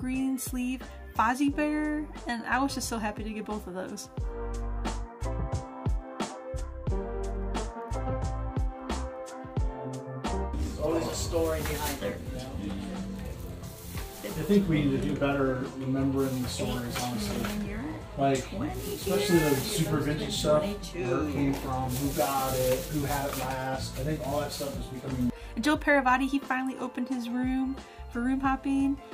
green sleeve Fozzie Bear. And I was just so happy to get both of those. story behind her. I think we need to do better remembering the stories, honestly. Like, especially the super vintage stuff, where it came from, who got it, who had it last. I think all that stuff is becoming. Joe Paravati, he finally opened his room for room hopping.